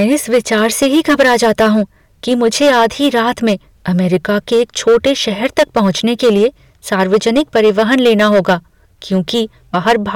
इस विचार से ही घबरा जाता हूँ कि मुझे आधी रात में अमेरिका के एक छोटे शहर तक पहुँचने के लिए सार्वजनिक परिवहन लेना होगा क्योंकि बाहर